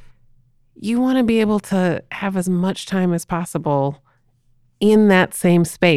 You want to be able to have as much time as possible in that same space